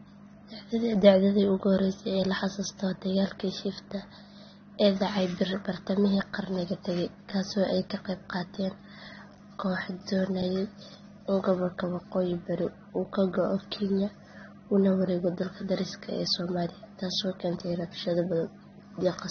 Dhacdadii ugu horreysay ee la xasuusto waa dagaalkii shifta ee dhacay bartamihii qarnigii tagay kaasoo ay ka qayb qaateen kooxo doonayay in gobolka waqooyi bari uu ka go’o kenya una wareego dalka dariska ah ee soomaaliya taasoo keentay rabshado badan iyo